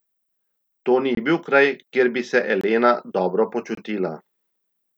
To ni bil kraj, kjer bi se Elena dobro počutila.